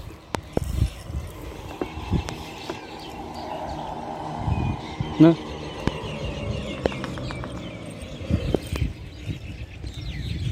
плотно.